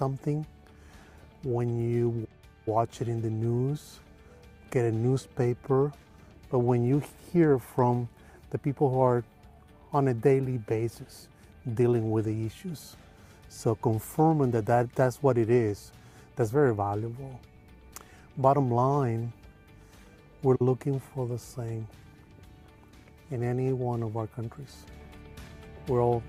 something, when you watch it in the news, get a newspaper, but when you hear from the people who are on a daily basis dealing with the issues. So confirming that, that that's what it is, that's very valuable. Bottom line, we're looking for the same in any one of our countries. We're all